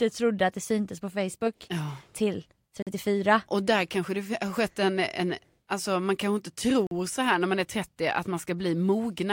trodde att det syntes på Facebook ja. till 34. Och där kanske det har skett en, en alltså man kanske inte tror så här när man är 30 att man ska bli mognare.